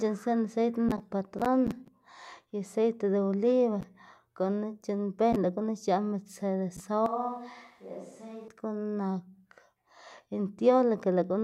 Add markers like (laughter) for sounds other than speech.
c̲h̲uꞌnnstsiꞌnná seit knu nak patrona y seite de oliva gunu c̲h̲uꞌnnbeyná lëꞌ gunu xc̲h̲aꞌ midz sedezol y seit guꞌn nak (unintelligible) lëꞌ gunu